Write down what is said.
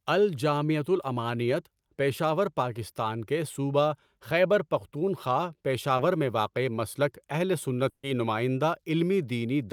الجامعۃُ الامانِیّۃ پشاور پاکستان کے صوبہ خیبر پختونخوا، پشاور میں واقع مسلک اہل سنت کی نمائندہ علمی دینی